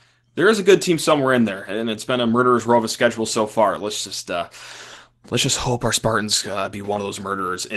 there is a good team somewhere in there, and it's been a murderer's row of a schedule so far. Let's just uh, let's just hope our Spartans uh, be one of those murderers in